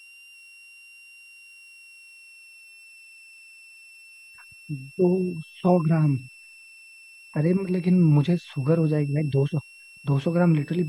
दो सौ ग्राम अरे म- लेकिन मुझे शुगर हो जाएगी भाई दो सौ दो सौ ग्राम लिटरली